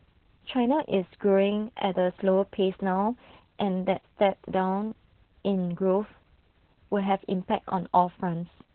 China is green at A slower pace now and that step down in growth will have impact on all fronts